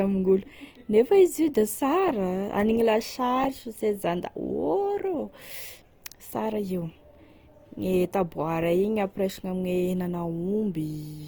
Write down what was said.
amin'olo nefa izy io da sara aniny lasary sôsety zany da ô rô da sara io e, gne taboara io ampiresigny ame henan'aomby,